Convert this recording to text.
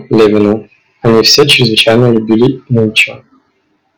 Левина, они все чрезвычайно любили нынче.